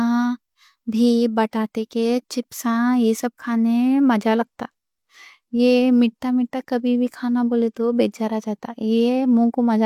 بھی، بطاطے کے چپساں، یہ سب کھانے مزہ لگتا۔ مٹھا مٹھا کبھی بھی کھانا بولے تو بیزارا جاتا، منہ کو مزہ